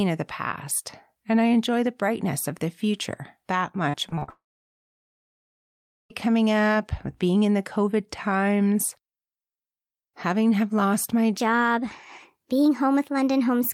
of the past, and I enjoy the brightness of the future that much more. coming up, with being in the COVID times, having have lost my job, being home with London